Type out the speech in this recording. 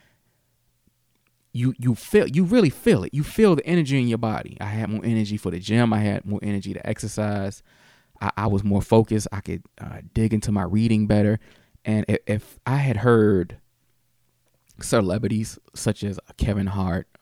you you feel you really feel it. You feel the energy in your body. I had more energy for the gym. I had more energy to exercise. I, I was more focused. I could uh, dig into my reading better. And if, if I had heard celebrities such as Kevin Hart,